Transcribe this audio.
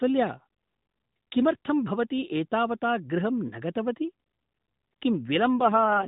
कौसल्या, किमर्थं भवती एतावता गृहं न गतवती? किं विलम्बः